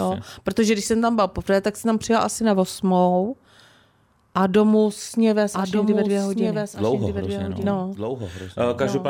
jo? Protože když jsem tam byla poprvé, tak jsem tam přijela asi na osmou a domů sně vez až někdy ve dvě hodiny. Dlouho hrozně, no. no. Eh, každopádně,